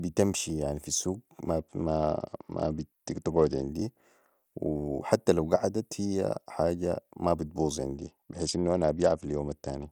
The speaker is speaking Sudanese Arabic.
بتمشي في السوق مابتقعد عندي وحتي لو قعدت هي حاجة مابتبوظ عندي بحيث انو ابيعا في اليوم التالي